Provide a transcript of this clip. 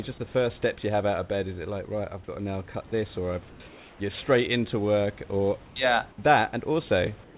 just the first steps you have out of bed. Is it like right? I've got to now cut this, or I've you're straight into work, or yeah that, and also